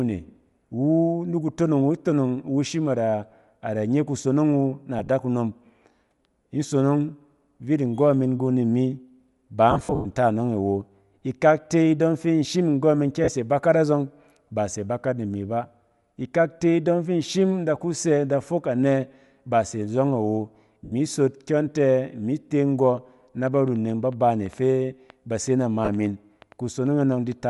ne, iwu ni ku tonong wu, a tonong iwu shim ada ada nye kusonong wu na adakunom. In sonong vit nggↄ min gung ni mi, ba in fok nta anↄng e awo. Ikak te fɛ in shim nggↄ min kɛ ase bakat a zↄng, baa se bakat ni imi ba. Ikak te idↄng fi in shim in da kusɛ in da fok anɛ? Ba ase zↄng awo. Imi sot kyↄn tɛ imi te nggↄ na barunneng ba bane fɛ ba se na ma min. kusonong e nↄng di ta